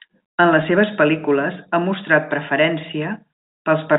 En les seves pel·lícules ha mostrat preferència pels